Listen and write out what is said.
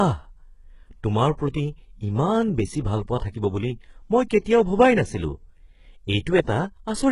আহ! তোমাৰ প্ৰতি ইমান বেছি ভালপোৱা থাকিব বুলি মই কেতিয়াও ভবাই নাছিলো। এইটো এটা